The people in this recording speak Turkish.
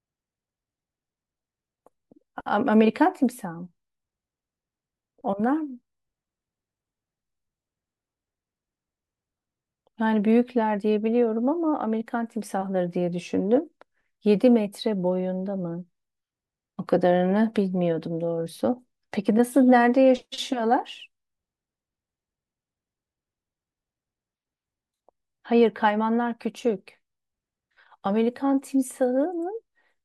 Am- Amerikan timsahı mı? Onlar mı? yani büyükler diye biliyorum ama Amerikan timsahları diye düşündüm. 7 metre boyunda mı? O kadarını bilmiyordum doğrusu. Peki nasıl, nerede yaşıyorlar? Hayır, kaymanlar küçük. Amerikan timsahının